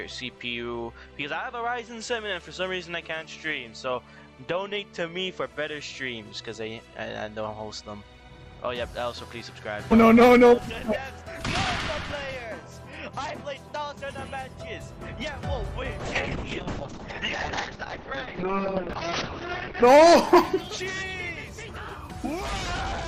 CPU because I have a Ryzen 7 and for some reason I can't stream. So donate to me for better streams because I, I, I, don't host them. Oh yeah, also please subscribe. No, no, no. I play thousands of matches, yet won't win any of them. Yet as I pray, no, no. 우와! 음!